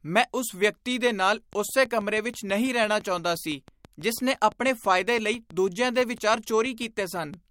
ਮੈਂ ਉਸ ਵਿਅਕਤੀ ਦੇ ਨਾਲ ਉਸੇ ਕਮਰੇ ਵਿੱਚ ਨਹੀਂ ਰਹਿਣਾ ਚਾਹੁੰਦਾ ਸੀ ਜਿਸ ਨੇ ਆਪਣੇ ਫਾਇਦੇ ਲਈ ਦੂਜਿਆਂ ਦੇ ਵਿਚਾਰ ਚੋਰੀ ਕੀਤੇ ਸਨ।